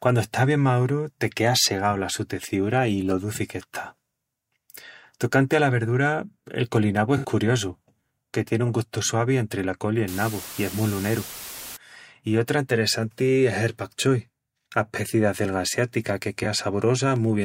Quandu está bien maúru, te quea segau la su teciúra i lo duci que está. Tocanti ala verdura, el colinabu es curiosu, que tien un gustu suavi entri la col i el nabu, i es mu luneru. I otra enteressanti es el pak choi, aspeci d'acelga asiática que quea saborosa mu bien